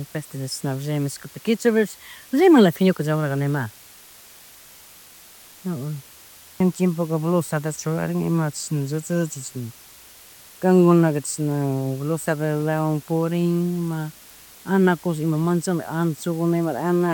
castilla rimash kutik kichwapipash rimanlaka ñukanchik wambrakunaka ima. Kunan chimpuka blusata churarina ima chishna lluchalla chishna, kankunaka chishna blusatalaguan purin, ima anakush ima manchani anchoguna, imata